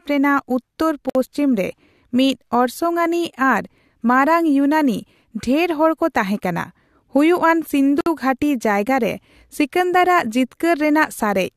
ᱨᱮᱱᱟᱜ ᱩᱛᱛᱚᱨᱼᱯᱚᱪᱷᱤᱢ ᱨᱮ ᱢᱤᱫ ᱚᱨᱥᱚᱝ ᱟᱹᱱᱤᱡ ᱟᱨ ᱢᱟᱨᱟᱝ ᱭᱩᱱᱟᱱᱤ ᱰᱷᱮᱨᱦᱚᱲ ᱠᱚ ᱛᱟᱦᱮᱸ ᱠᱟᱱᱟ, ᱦᱩᱭᱩᱜ ᱟᱱ ᱥᱤᱸᱫᱷᱩ ᱜᱷᱟᱹᱴᱤ ᱡᱟᱭᱜᱟ ᱨᱮ ᱥᱤᱠᱟᱱᱫᱟᱨ ᱨᱟᱜ ᱡᱤᱛᱠᱟᱹᱨ ᱨᱮᱱᱟᱜ ᱥᱟᱨᱮᱡ᱾